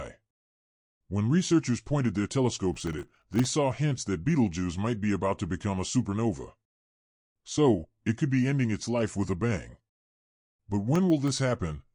When researchers pointed their telescopes at it, they saw hints that Betelgeuse might be about to become a supernova. So, it could be ending its life with a bang. But when will this happen,